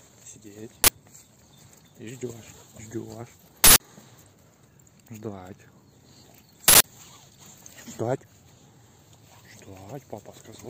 сидеть и ждешь, ждешь, ждать, ждать, ждать, папа сказал